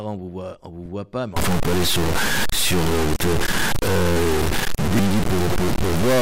on vous voit, vous voit pas, mais enfin, on peut aller sur, sur les sites dédiés, on dit, pour, pour, pour